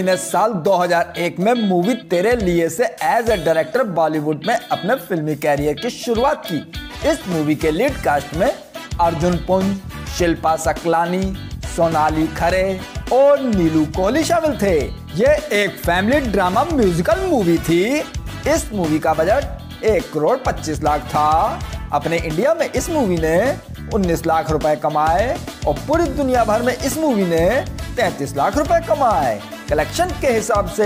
ने साल 2001 में मूवी तेरे लिए से एज ए डायरेक्टर बॉलीवुड में अपने फिल्मी कैरियर की शुरुआत की इस मूवी के लीड कास्ट में अर्जुन पुंज शिल्पा सकलानी सोनाली खरे और नीलू कोहली शामिल थे ये एक फैमिली ड्रामा म्यूजिकल मूवी थी इस मूवी का बजट एक करोड़ पच्चीस लाख था अपने इंडिया में इस मूवी ने 19 लाख रुपए कमाए और पूरी दुनिया भर में इस मूवी ने तैतीस लाख रुपए कमाए कलेक्शन के हिसाब से